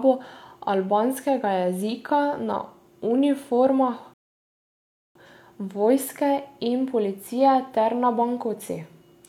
albanskega jezika na uniformah vojske in policije ter na bankovcih.